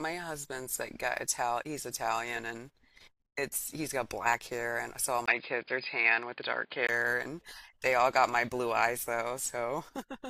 my husband's like got Ital he's Italian and it's he's got black hair and so all my kids are tan with dark hair and they all got my blue eyes though, so